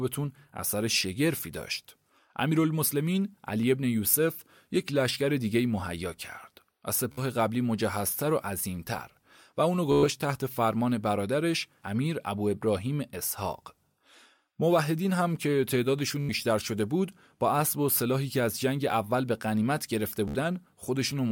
مرابطون اثر شگرفی داشت. امیرالمسلمین علی ابن یوسف یک لشکر دیگه مهیا کرد. از سپاه قبلی مجهزتر و عظیمتر و اونو گذاشت تحت فرمان برادرش امیر ابو ابراهیم اسحاق. موحدین هم که تعدادشون بیشتر شده بود با اسب و سلاحی که از جنگ اول به قنیمت گرفته بودن خودشونو